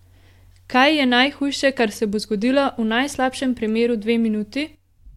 Kaj je najhujše, kar se bo zgodilo, v najslabšem primeru dve minuti?